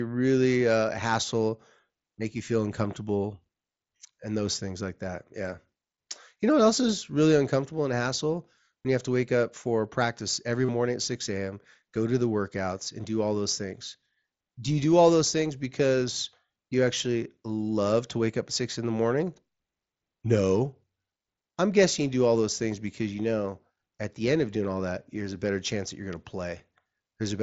really uh, a hassle, make you feel uncomfortable, and those things like that. Yeah. You know what else is really uncomfortable and hassle? When you have to wake up for practice every morning at 6 a.m., go to the workouts, and do all those things. Do you do all those things because you actually love to wake up at 6 in the morning? No. I'm guessing you do all those things because you know at the end of doing all that, there's a better chance that you're going to play. There's a